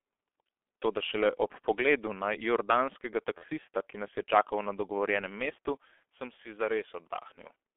Toda šele ob pogledu na jordanskega taksista, ki nas je čakal na dogovorjenem mestu, sem si zares oddahnil.